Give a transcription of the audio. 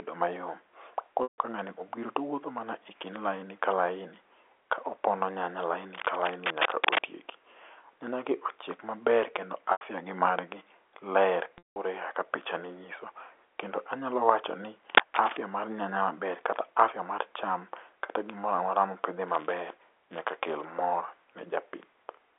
mayom. Koro ka ng'ani obiro towuotho mana e kind laini ka laini. Ka opono nyanya laini ka laini nyaka otieki. Nyanya gi ochiek maber kendo afya gi margi ler kluore kaka pichani nyiso. Kendo anyalo wachoni afya mar nyanya maber kata afya mar cham kata gimoramora mopidhi maber nyaka kel mor ne japith.